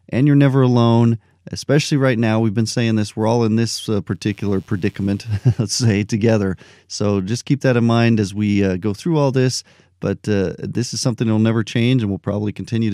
and you're never alone. Especially right now, we've been saying this. We're all in this uh, particular predicament, let's say, together. So just keep that in mind as we uh, go through all this. But uh, this is something that'll never change, and we'll probably continue to